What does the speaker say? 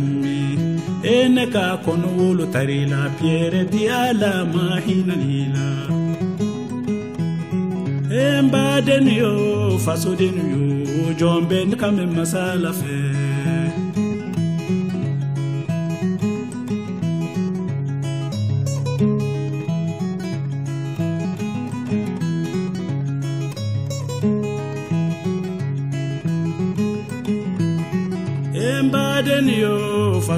bemmi ene ka konowolu tarila piereti ala mahina lila embadeni o fasodeni o jɔnbɛ daka mɛ masala fɛ